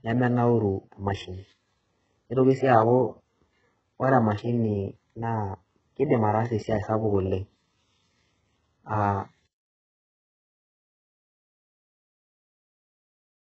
nemenauru emashini nitoki sii aaku ore emashini naa kiidim ataasa esiai sapuk oleng aa